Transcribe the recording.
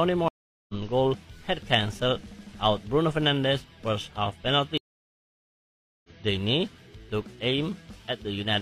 own goal had cancelled out Bruno Fernandes' first half penalty. Deeney took aim at the United